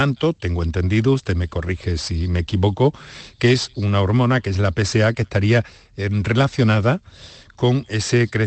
tanto, tengo entendido, usted me corrige si me equivoco, que es una hormona, que es la PSA, que estaría eh, relacionada con ese